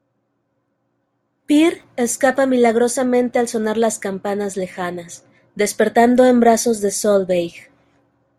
Peer escapa milagrosamente al sonar las campanas lejanas, despertando en brazos de Solveig.